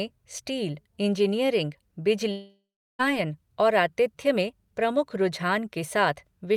steel, engineering, बिजली, रसायन और आतिथ्य में प्रमुख रुझान के साथ